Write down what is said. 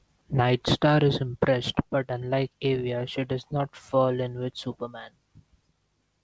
Nightstar is impressed but, unlike Avia, she does not fall in with Superman.